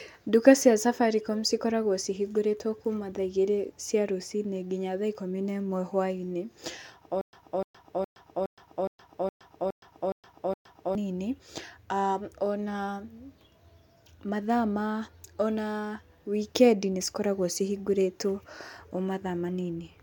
Ndũka cia Safaricom cikoragwo cihũngĩrĩtwo kuma thaa igĩrĩ cia rũciinĩ nginya thaa ikũmi na ĩmwe hwainĩ manini, ona mathaa, ona wikendi nĩ cikoragwo cihũngĩrĩtwo o mathaa manini.